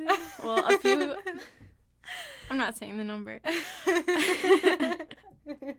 to. Well, a few. I'm not saying the number.